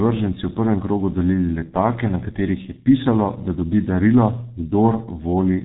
privrženci v prvem krogu delili letake, na katerih je pisalo, da dobi darilo, kdor voli